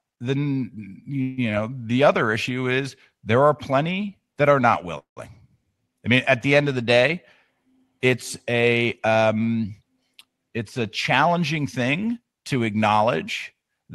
then you know the other issue is there are plenty that are not willing. I mean, at the end of the day, it's a um, it's a challenging thing to acknowledge